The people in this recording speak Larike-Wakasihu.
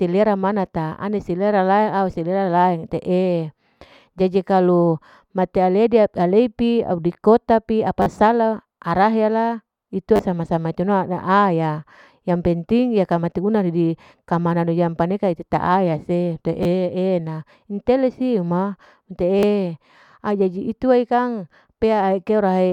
selera manata mane selera lain au selera lain, ete'e jadi kalu mate ledi alei pi dikota pi apa sala arahe ala itua sama-sama iternua yang penting yaka mate muna ledi kamana ne yang paneka ite ta'aya se te e'ena, intele siu ma ite'e, ai jadi itue kang pea aikeu airahe